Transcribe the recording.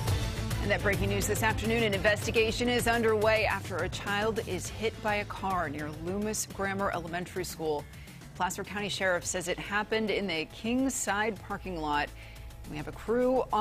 And that breaking news this afternoon, an investigation is underway after a child is hit by a car near Loomis Grammar Elementary School. Placer County Sheriff says it happened in the Kingside parking lot. We have a crew